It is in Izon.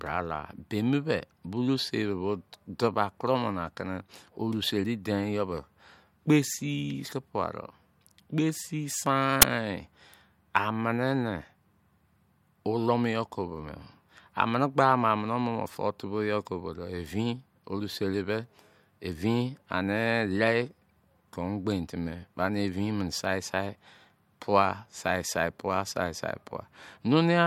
bra lagha. Bei mi be, bulou-sei be, bo duba kuromo ni akini oru-serii dein yo be, kpesii ki pua do. Kpesii saiin. Amini ni wo olomu yo. Ko bo me. Amini gbaa mo, amini wo momo tubo-tua yo ko-bo mo. Evin. Oru-seri be, evin, ani lei